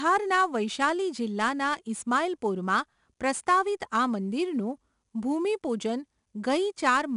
બિહારના વૈશાલી જિલ્લાના ઇસ્માઇલપુરમાં પ્રસ્તાવિત આ મંદિરનું, ભૂમિ પૂજન ગઈ ચાર